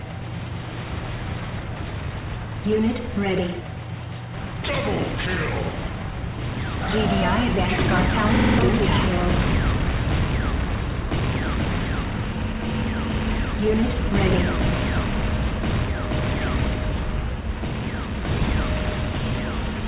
Unit ready.